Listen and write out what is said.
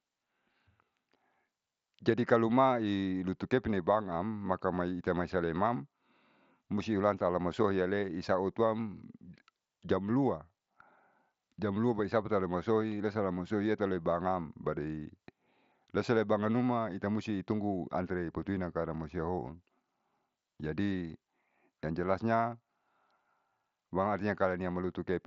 jadi kalo mailutu kepine bank am maka mai ita maisaleman musti hulatau alamasohiale isaotoam jam lua jam lua baru ita sampe masohi lesalam masohi eloibankam baru i leseloibak amnuma itamusti tunggu antri putuina karamalusia hoon. Jadi yang jelasnya uang artinya kalania malotukepin